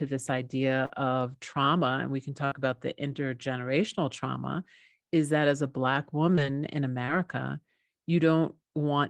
this idea of trauma, and we can talk about the intergenerational trauma. Is that as a Black woman in America, you don't want